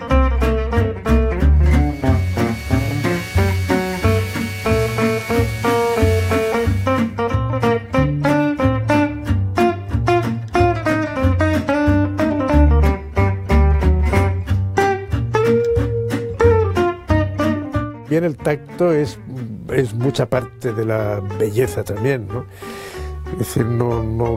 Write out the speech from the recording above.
Bien, el tacto es, es mucha parte de la belleza también, ¿no? Es decir, no,